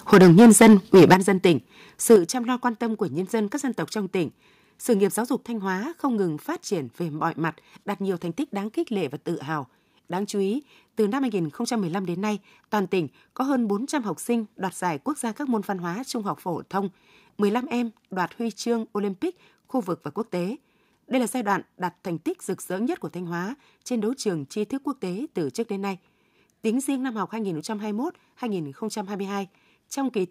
hội đồng nhân dân, ủy ban dân tỉnh, sự chăm lo quan tâm của nhân dân các dân tộc trong tỉnh, sự nghiệp giáo dục Thanh Hóa không ngừng phát triển về mọi mặt, đạt nhiều thành tích đáng khích lệ và tự hào. Đáng chú ý, từ năm 2015 đến nay, toàn tỉnh có hơn 400 học sinh đoạt giải quốc gia các môn văn hóa trung học phổ thông, 15 em đoạt huy chương Olympic, khu vực và quốc tế – đây là giai đoạn đạt thành tích rực rỡ nhất của Thanh Hóa trên đấu trường tri thức quốc tế từ trước đến nay. Tính riêng năm học 2021-2022, trong kỳ